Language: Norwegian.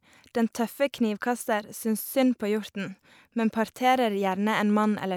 den tøffe knivkaster synes synd på hjorten, men parterer gjerne en mann eller